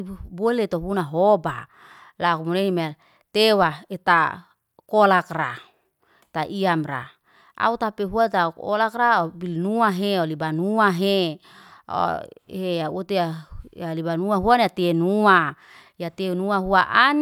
Bole tohuna hoba, la humu neime tewa ita kolakra. Taiyam ra, autapi hua takolak ra aubilnua hey libanua hey au he oteya libanua hoana tenuaa, ya tenuaa hua anin.